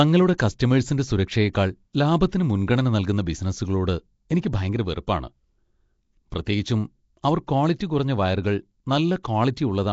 തങ്ങളുടെ കസ്റ്റമേഴ്സിന്റെ സുരക്ഷയേക്കാൾ ലാഭത്തിന് മുൻഗണന നൽകുന്ന ബിസിനസുകളോട് എനിക്ക് ഭയങ്കര വെറുപ്പാണ് , പ്രത്യേകിച്ചും അവർ ക്വാളിറ്റി കുറഞ്ഞ വയറുകൾ നല്ല ക്വാളിറ്റി ഉള്ളതാണെന്ന്